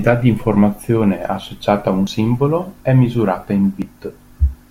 di informazione associata a un simbolo è misurata in bit.